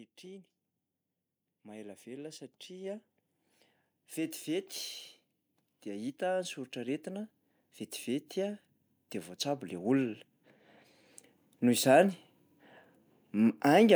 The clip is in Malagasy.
ankehitriny, maha-ela velona satria vetivety dia hita soritra aretina, vetivety a de voatsabo lay olona. Noho izany haingana